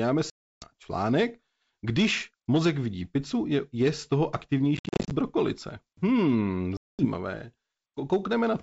podíváme se článek, když mozek vidí pizzu, je, je z toho aktivnější než z brokolice. Hmm, zajímavé. Koukneme na